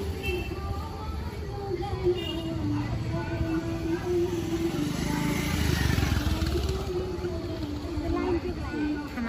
नि